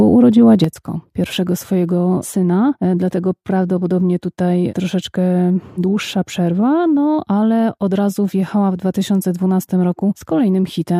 urodziła dziecko pierwszego swojego syna, e, dlatego prawdopodobnie tutaj troszeczkę dłuższa przerwa, no ale od razu wjechała w 2012 roku z kolejnym hitem